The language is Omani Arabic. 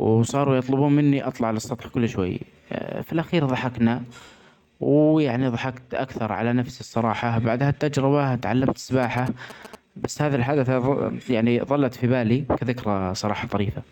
و صار فضول مني اطلع علي السطح كل شوي في الاخير ضحكنا و يعني ضحكت اكثر علي نفسي الصراحه بعدها التجربه اتعلمت السباحه بس هذا الحدث يعني ظلت في بالي كذكري صراحه ظريفه.